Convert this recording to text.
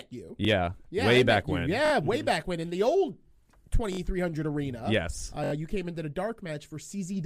you. Yeah, yeah way I back when. Yeah, way mm-hmm. back when in the old 2300 Arena. Yes. Uh, you came into the dark match for